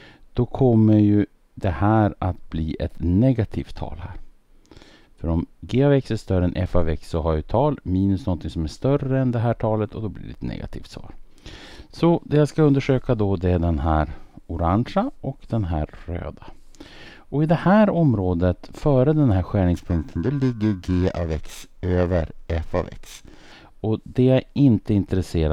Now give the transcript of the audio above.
då kommer ju det här att bli ett negativt tal här. För om g av x är större än f av x så har ju tal minus någonting som är större än det här talet och då blir det ett negativt svar. Så det jag ska undersöka då det är den här orangea och den här röda. Och i det här området, före den här skärningspunkten, då ligger g av x över f av x. Och det är jag inte intresserad